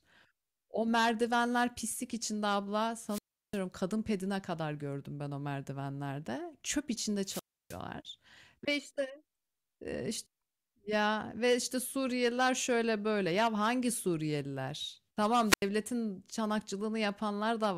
O merdivenler pislik içinde abla. Sana ediyorum kadın pedine kadar gördüm ben o merdivenlerde. Çöp içinde çalışıyorlar. Ve işte, e, işte ya ve işte Suriyeliler şöyle böyle. Ya hangi Suriyeliler? Tamam devletin çanakçılığını yapanlar da